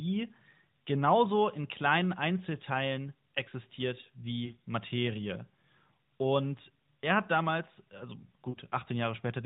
genauso in kleinen Einzelteilen existiert wie Materie. Und er hat damals, also gut, 18 Jahre später